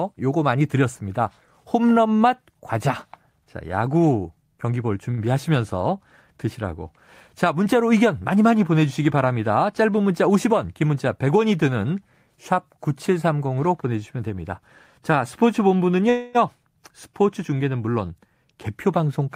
요거 많이 드렸습니다. 홈런 맛 과자. 자, 야구 경기 볼 준비하시면서 드시라고. 자, 문자로 의견 많이 많이 보내주시기 바랍니다. 짧은 문자 50원, 긴 문자 100원이 드는 샵 9730으로 보내주시면 됩니다. 자, 스포츠 본부는요, 스포츠 중계는 물론 개표 방송까지